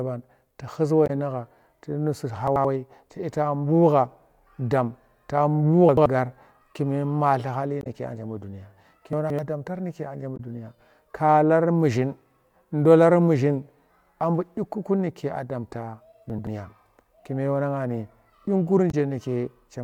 qurban tu ghus nukha tu nusu kha woi tuda ta bukha dam ta bukkha gar kume mali nuke anje duniya kune nang damtar nuke anje duniya kalar muzhin ndolar muzhin abuu dyiku ku nuke a damta duniya kume wananga ni dyi gur nje nuke